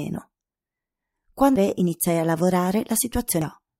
meno. Quando 23 iniziai a lavorare, la situazione